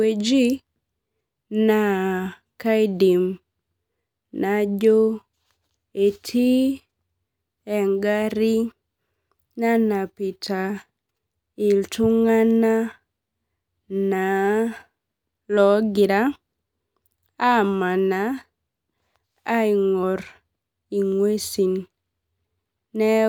na kaidim najo etii engari nanapita ltunganak na logira amanaa aingur ngwesi neaku